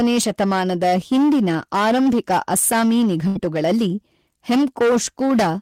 ಶತಮಾನದ ಹಿಂದಿನ ಆರಂಭಿಕ ಅಸ್ಸಾಮಿ ನಿಘಂಟುಗಳಲ್ಲಿ ಹೆಮ್ಕೋಷ್ ಕೂಡ